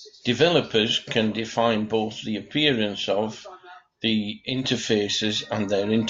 Developers can define both the appearance of the interfaces and their